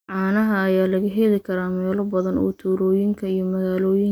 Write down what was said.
Caanaha ayaa laga heli karaa meelo badan oo tuulooyinka iyo magaalooyinka